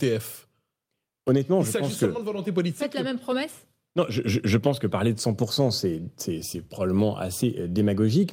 OQTF Honnêtement, je pense que... de volonté politique. Faites la même promesse non, je, pense que parler de 100%, c'est probablement assez euh, démagogique,